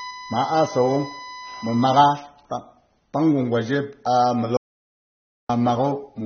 ma a sawu ng mi magha p- pangu gwa je a myellemu ma makhu mu